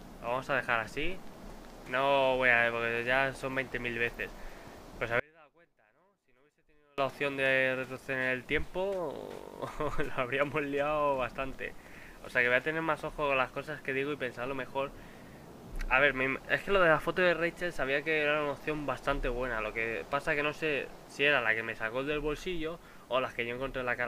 lo vamos a dejar así. No voy a ver, porque ya son 20.000 veces. Pues habéis dado cuenta, ¿no? Si no hubiese tenido la opción de retroceder el tiempo, lo habríamos liado bastante. O sea que voy a tener más ojo con las cosas que digo y pensarlo mejor. A ver, es que lo de la foto de Rachel sabía que era una opción bastante buena. Lo que pasa que no sé si era la que me sacó del bolsillo o las que yo encontré en la